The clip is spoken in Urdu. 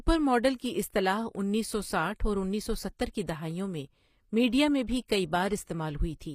سپر ماڈل کی اصطلاح انیس سو ساٹھ اور انیس سو ستر کی دہائیوں میں میڈیا میں بھی کئی بار استعمال ہوئی تھی۔